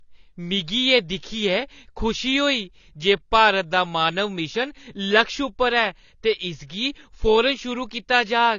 मिगी एह् दिक्खियै खुशी होई जे भारत दा मानव मिशन लक्ष उप्पर ऐ ते इसगी फौरन शुरू कीता जाह्‌ग।